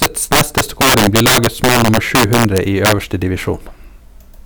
Godsets neste scoring blir lagets mål nummer 700 i øverste divisjon.